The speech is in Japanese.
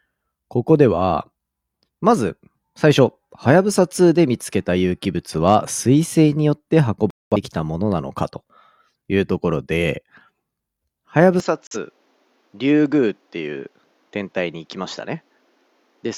ここでは、まず、最初、はやぶさ2で見つけた有機物は水星によって運てきたものなのかというところで、はやぶさ2、リュウグウっていう天体に行きましたね。で、